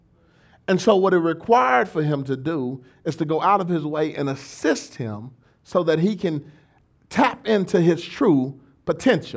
And so, what it required for him to do is to go out of his way and assist him so that he can tap into his true potential.